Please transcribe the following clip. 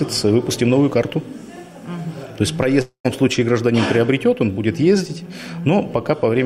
выпустим новую карту. То есть проезд любом случае гражданин приобретет, он будет ездить, но пока по временной